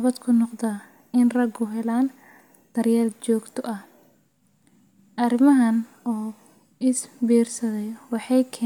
ku noqda in raggu helaan daryeel joogto ah. Arrimahan oo is biirsaday waxay